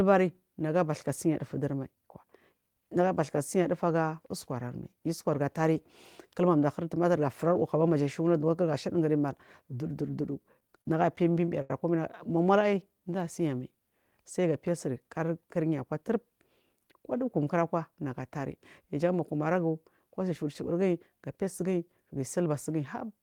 sibari, nagabasu kasiya dufu agarimai nagabasu ka siya dufu aga uskaramai uskur ku atari kilmadafur tumatur gafur ar uu hawa maja shuri duwa kigashan giyiyi maldut dut dudu na faiy binary akwamai mutmulaiy jasiyamai sagafaiy sirkariyi akwa turub kodu kum kira kwa naga tari jau ma kum aragu kusur shu’ur shu’urgiyi ga silba asigiyi habbada.